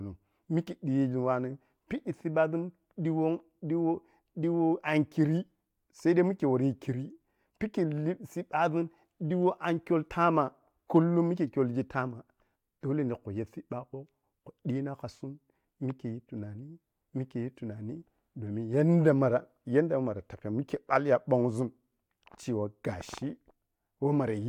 mikke diizun wana piƌƌi siɓɓazun diwon-diwou-diwou ahkiri saidai mikkei worri yi kirri piki li siɓɓazun ƌiwo a’nkyol ta-ma kulle mikkei kyolgi ta-ma dole ne khun yeh siɓɓagho khun diina kha sun mikkei yi tuna zi-mikkei yi tumani domin yanda mara-yanda wi mara tapiya mikke ɓalli ya ɓongzun cewa gashi woh mara